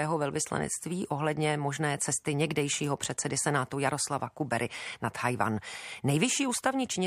velvyslanectví ohledně možné cesty někdejšího předsedy Senátu Jaroslava Kubery na Tajvan. Nejvyšší ústavní